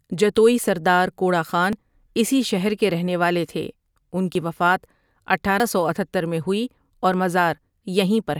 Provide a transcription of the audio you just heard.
جتوئی سردار کوڑا خاں اسی شہر کے رہنے والے تھے ان کی وفات اٹھارہ سو اتھتر میں ہوئی اور مزار یہیں پر